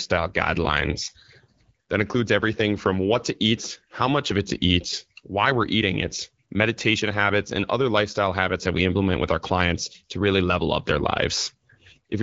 lifestyle guidelines that includes everything from what to eat, how much of it to eat, why we're eating it, meditation habits, and other lifestyle habits that we implement with our clients to really level up their lives. If